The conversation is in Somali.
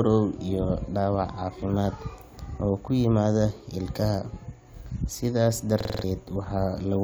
iyo dhaawac caafimaad oo ku yimaada ilkaha. Sidaas darteed, waxaa lagugula